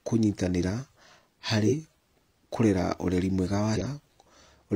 kũnyitanĩra, harĩ kũrera ũreri mwega wa ũrĩa